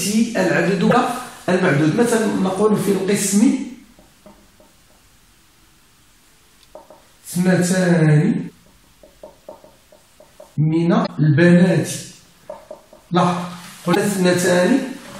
العدد المعدود مثلا نقول في القسم اثنتان من البنات لاحظ قلنا اثنتان